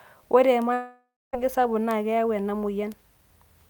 ore emanaroto sarge sapuk naa keyau ena moyian